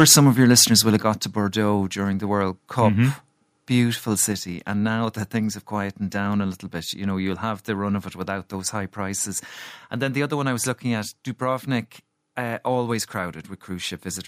some of your listeners will have got to Bordeaux during the World Cup. Mm-hmm beautiful city. And now that things have quietened down a little bit, you know, you'll have the run of it without those high prices. And then the other one I was looking at, Dubrovnik, uh, always crowded with cruise ship visitors,